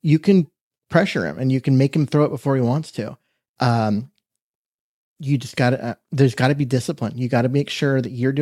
you can pressure him and you can make him throw it before he wants to. Um, you just got to, uh, there's got to be discipline. You got to make sure that you're